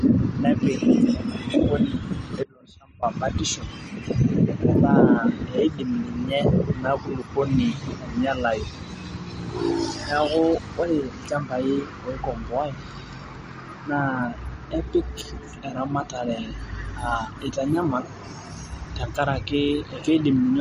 Nepik batisho na eidim ninye ina kulukuoni ainyalai neaku ore lchambai oikomboai na kepik eramatare eitanyamal tenkaraki akidim ninye